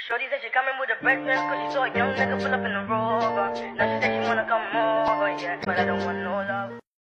Shorty said she coming with a breakfast Cause she saw a young nigga pull up in a rover Now she said she wanna come over, yeah But I don't want no love